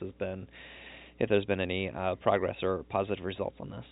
has been, if there's been any uh, progress or positive results on this.